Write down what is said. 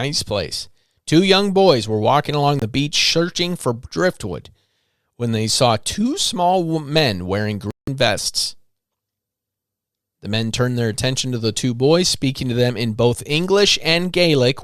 nice place. Two young boys were walking along the beach searching for driftwood when they saw two small men wearing green vests. The men turned their attention to the two boys, speaking to them in both English and Gaelic,